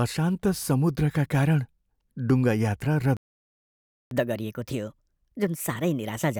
अशान्त समुद्रका कारण डुङ्गा यात्रा रद्द गरिएको थियो, जुन सारै निराशाजनक